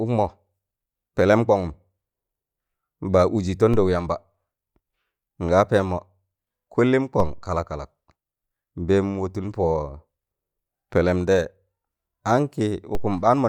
ụkmọ pẹlẹm kọngụm nɓa ụjị tọndọụ yamba nga pẹẹmọ kụllịm kọn kalak kalak nbẹẹm wọtụn pọọ pẹlẹm dẹyẹ ankị ukụm ɓaan mọn